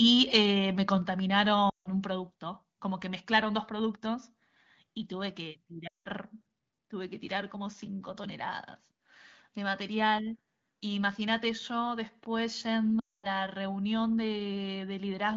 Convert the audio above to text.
y eh, me contaminaron un producto, como que mezclaron dos productos y tuve que tirar, tuve que tirar como cinco toneladas de material. Imagínate yo después yendo la reunión de, de liderazgo